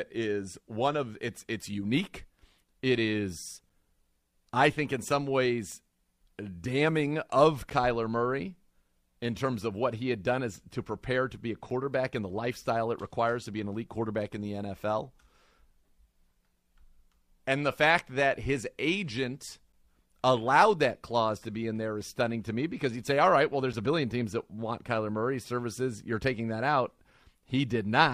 is one of it's it's unique. It is, I think, in some ways, damning of Kyler Murray in terms of what he had done is to prepare to be a quarterback and the lifestyle it requires to be an elite quarterback in the NFL. And the fact that his agent allowed that clause to be in there is stunning to me because he'd say, all right, well, there's a billion teams that want Kyler Murray's services. You're taking that out. He did not.